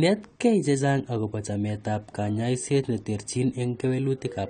Inet kei che chang' akopa chametap kanyaiset neterchin eng' kewelutikap